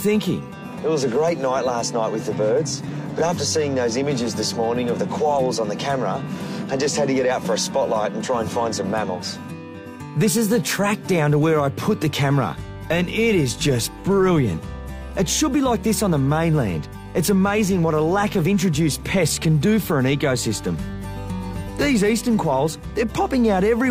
thinking. It was a great night last night with the birds, but after seeing those images this morning of the quails on the camera, I just had to get out for a spotlight and try and find some mammals. This is the track down to where I put the camera. And it is just brilliant. It should be like this on the mainland. It's amazing what a lack of introduced pests can do for an ecosystem. These eastern quolls, they're popping out everywhere.